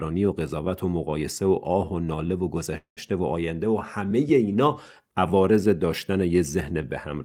و قضاوت و مقایسه و آه و ناله و گذشته و آینده و همه اینا عوارض داشتن یه ذهن به هم